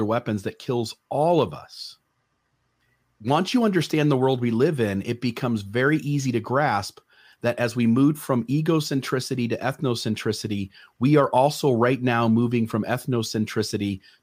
weapons that kills all of us. Once you understand the world we live in, it becomes very easy to grasp that as we moved from egocentricity to ethnocentricity, we are also right now moving from ethnocentricity